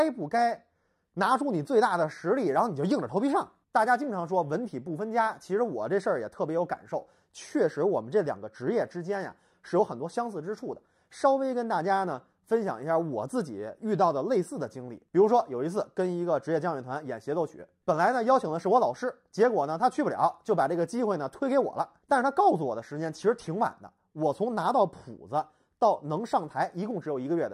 不该拿出你最大的实力，然后你就硬着头皮上。大家经常说文体不分家，其实我这事儿也特别有感受。确实，我们这两个职业之间呀是有很多相似之处的。稍微跟大家呢分享一下我自己遇到的类似的经历。比如说，有一次跟一个职业交响团演协奏曲，本来呢邀请的是我老师，结果呢他去不了，就把这个机会呢推给我了。但是他告诉我的时间其实挺晚的，我从拿到谱子到能上台，一共只有一个月的